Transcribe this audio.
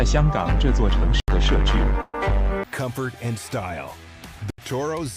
香港这座城市的社区。Comfort and style, the Toro